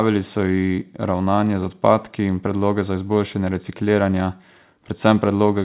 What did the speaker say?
so ji ravnanje z odpadki in predloge za izboljšanje recikliranja, predvsem predloge